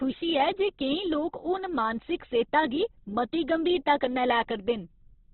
खुशी ऐ जे केईं लोक हून मानसिक सेह्ता गी मती गंभीरता कन्नै लै करदे न।